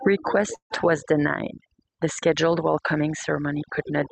request was denied - the scheduled welcoming ceremony could not